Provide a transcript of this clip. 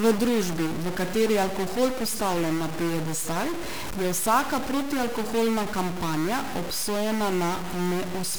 V družbi, v kateri je alkohol postavljen na piedestal, je vsaka protialkoholna kampanja obsojena na neuspeh.